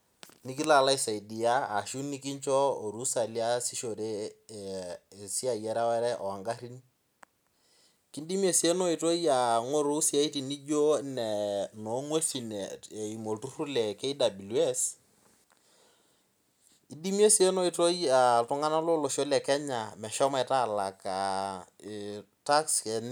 nikiloalo aisaidia ashu nikinjo orusa liasishore esiai ereware oongharhin Kindimie sii ena oitoi ngoru isiaitin nijo inongwesi eimu olturhur le kws Idimie sii ena oitoi iltung'anak lolosho le Kenya moshomoito alak CNA